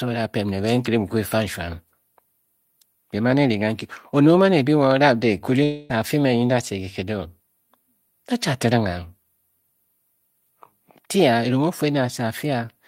o da pem ne be ke nkere mu ni koou fa nshuam bi man e-ri kanki oned o man e-jwobe o-ra dě kirum a fii mě nyi nda tca kiked e o, da chi atiring a, ti a kirenghe o-fu ene a sa a fii a